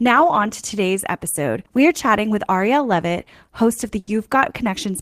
Now, on to today's episode. We are chatting with Arielle Levitt, host of the You've Got Connections